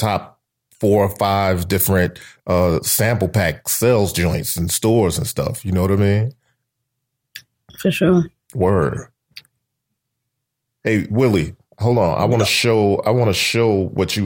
top four or five different uh sample pack sales joints and stores and stuff. You know what I mean? For sure. Word. Hey, Willie, hold on. I want to show I want to show what you